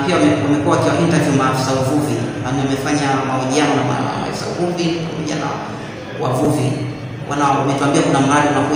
pia wamekuwa interview maafisa uvuvi, yaani wamefanya mahojiano na maafisa uvuvi pamoja na wavuvi, wametuambia kuna mradi unakuja